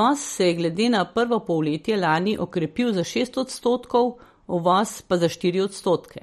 Izvoz se je glede na prvo polletje lani okrepil za šest odstotkov, uvoz pa za štiri odstotke.